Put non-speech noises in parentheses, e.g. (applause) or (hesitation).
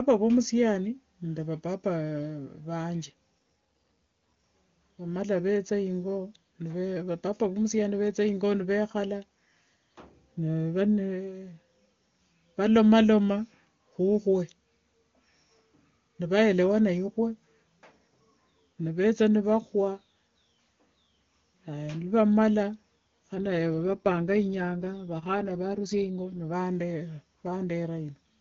wa musiani nende vapapa vanje. Vamala vetha ingo, vapapa va vamusiani nivetha ingo nivekhala. Ne (hesitation) valomaloma khukhwe, nivaelewana ikhwe vakhana nivandusia ingo nivandera